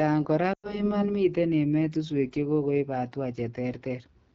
kora iman miten emetuswek chekokoip hatua cheterter